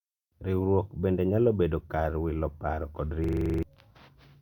riwruok bende nyalo bedo kar wilo paro kod